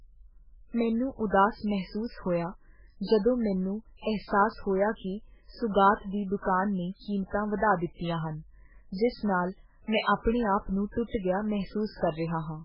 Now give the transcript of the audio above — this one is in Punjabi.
ਮੈਨੂੰ ਉਦਾਸ ਮਹਿਸੂਸ ਹੋਇਆ ਜਦੋਂ ਮੈਨੂੰ ਅਹਿਸਾਸ ਹੋਇਆ ਕੀ ਸੁਗਾਤ ਦੀ ਦੁਕਾਨ ਨੇ ਕੀਮਤਾਂ ਵਧਾ ਦਿੱਤੀਆਂ ਹਨ, ਜਿਸ ਨਾਲ ਮੈਂ ਆਪਣੇ ਆਪ ਨੂੰ ਟੁੱਟ ਗਿਆ ਮਹਿਸੂਸ ਕਰ ਰਿਹਾ ਹਾਂ।